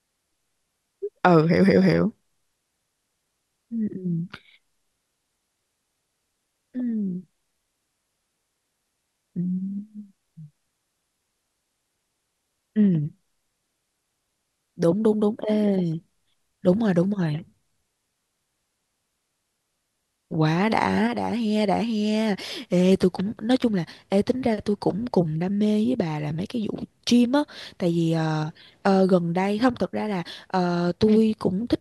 Ừ, hiểu hiểu hiểu. ừ ừ. ừ. Ừ, Ừ, đúng đúng đúng ê đúng rồi đúng rồi Quá đã, đã he, đã he. Ê, tôi cũng, nói chung là, ê, tính ra tôi cũng cùng đam mê với bà là mấy cái vụ gym á. Tại vì ờ, ờ, gần đây, không, thật ra là ờ, tôi cũng thích